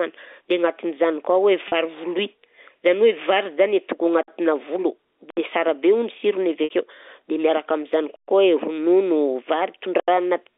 dia agnatin'izany koa hoe vary voloy, zany hoe vary zany atoko agnatinà volo, dia sara be hono sirony avy akeo, dia miaraka am'zany koa i ronono, vary tondrahana t-